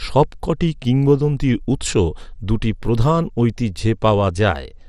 সবকটি কিংবদন্তির উৎস, দু’টি প্রধান ঐতিহ্যে পাওয়া যায়।